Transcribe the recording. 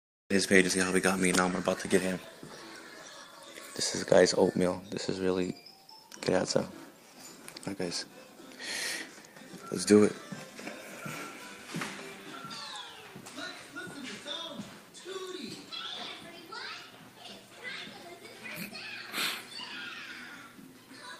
guys his page and see how he got me. Now I'm about to get him. This is guys oatmeal. This is really good outside. Alright guys. Let's do it.